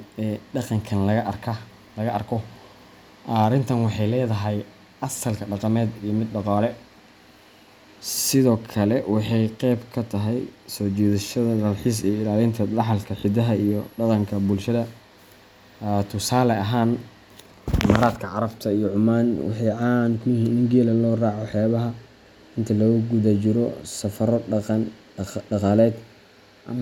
ee dhaqankan laga arko. Arrintan waxay leedahay asalka dhaqameed iyo mid dhaqaale, sidoo kalena waxay qeyb ka tahay soo jiidashada dalxiiska iyo ilaalinta dhaxalka hidaha iyo dhaqanka bulshada. Tusaale ahaan, Imaaraadka Carabta iyo Cumaan waxay caan ku yihiin in geela loo raaco xeebaha inta lagu guda jiro safarro dhaqan-dhaqaaleed ama